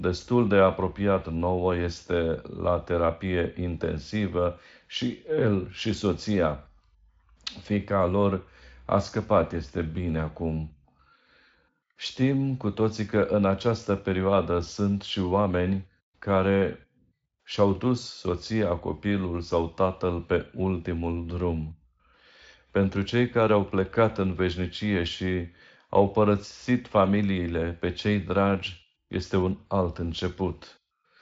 destul de apropiat nouă, este la terapie intensivă și el și soția. Fica lor a scăpat, este bine acum. Știm cu toții că în această perioadă sunt și oameni care și-au dus soția, copilul sau tatăl pe ultimul drum. Pentru cei care au plecat în veșnicie și au părăsit familiile pe cei dragi, este un alt început.